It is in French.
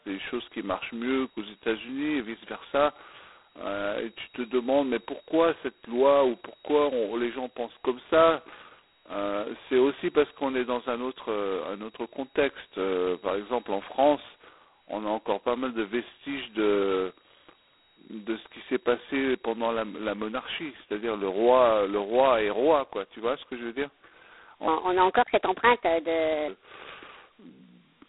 les choses qui marchent mieux qu'aux États-Unis et vice-versa, euh, et tu te demandes, mais pourquoi cette loi ou pourquoi on- les gens pensent comme ça? Euh, c'est aussi parce qu'on est dans un autre, euh, un autre contexte. Euh, par exemple, en France, on a encore pas mal de vestiges de, de ce qui s'est passé pendant la, la monarchie, c'est-à-dire le roi, le roi est roi, quoi. Tu vois ce que je veux dire? On, on a encore cette empreinte euh, de